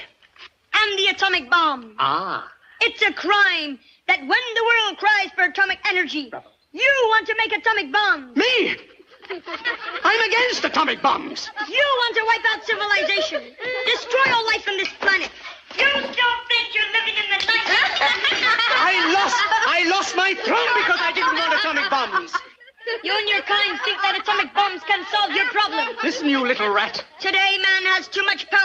And the atomic bomb. Ah. It's a crime that when the world cries for atomic energy, Bravo. you want to make atomic bombs. Me? I'm against atomic bombs. You want to wipe out civilization, destroy all life on this planet. You're my throne because I didn't want atomic bombs. You and your kind think that atomic bombs can solve your problem. Listen, you little rat. Today, man has too much